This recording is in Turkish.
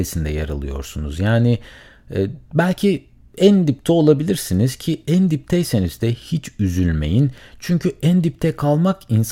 neresinde yer alıyorsunuz? Yani e, belki en dipte olabilirsiniz ki en dipteyseniz de hiç üzülmeyin. Çünkü en dipte kalmak insana